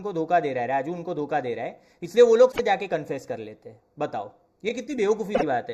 उनको धोखा दे रहा है राजू उनको धोखा दे रहा है इसलिए वो लोग जाके कन्फेस कर लेते हैं बताओ ये कितनी बेवकूफ़ी बात